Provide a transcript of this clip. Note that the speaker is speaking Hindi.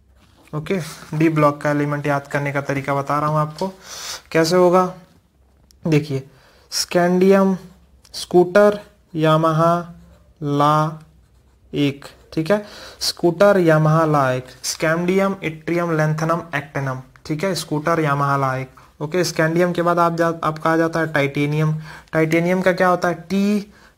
ओके डी ब्लॉक का एलिमेंट याद करने का तरीका बता रहा हूँ आपको कैसे होगा देखिए स्कैंडियम स्कूटर यामाहा ला एक ठीक है स्कूटर यामाहा ला एक स्कैंडियम इट्रियम लेंथनम एक्टेनम ठीक है स्कूटर यामाहा ला एक ओके स्कैंडियम के बाद आप जा आपका आ जाता है टाइटेनियम टाइटेनियम का क्या होता है टी